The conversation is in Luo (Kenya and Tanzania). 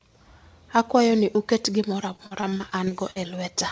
Akwayou ni uket gimoro amora ma an-go e lweta.